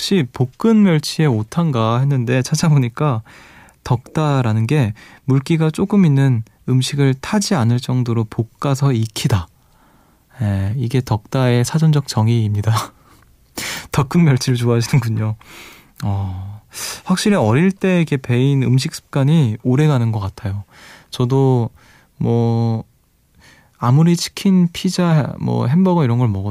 혹시 볶은 멸치의 오탄가 했는데 찾아보니까 덕다라는 게 물기가 조금 있는 음식을 타지 않을 정도로 볶아서 익히다. 에, 예, 이게 덕다의 사전적 정의입니다. 덕근 멸치를 좋아하시는군요. 어, 확실히 어릴 때 이게 배인 음식 습관이 오래 가는 것 같아요. 저도 뭐 아무리 치킨, 피자, 뭐 햄버거 이런 걸